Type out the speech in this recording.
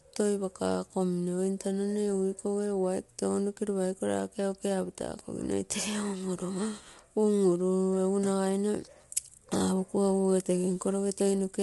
toipaka komina mne egu ntano ikoge aipe ke egulopa iko rake oke apotakominoi tage un-urumoi, egu nagaimo apokuo toi tege nkologee noke